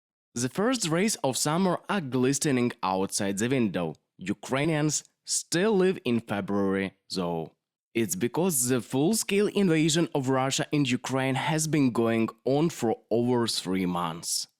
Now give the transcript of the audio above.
The first rays of summer are glistening outside the window. Ukrainians still live in February, though. It's because the full scale invasion of Russia in Ukraine has been going on for over three months.